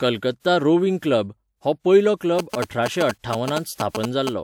Calcutta rowing club, हो पयलो club अठराशें अठ्ठावनांत स्थापन जाल्लो.